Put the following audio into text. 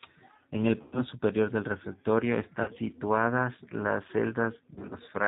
En el superior del refectorio están situadas las celdas de los